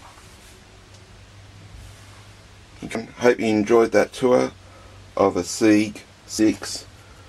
everyone, hope you enjoyed that tour of a Sieg C6,